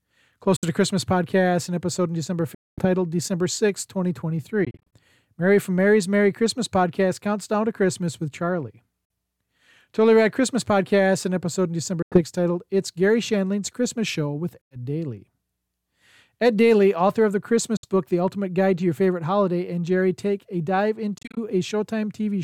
Closer to Christmas podcast, an episode on December 5th titled December 6, 2023. Mary from Mary's Merry Christmas podcast counts down to Christmas with Charlie. Totally Rad Christmas podcast, an episode on December 6th titled It's Garry Shandling's Christmas Show with Ed Daly. Ed Daly, author of the Christmas book, The Ultimate Guide to Your Favorite Holiday, and Jerry take a dive into a Showtime TV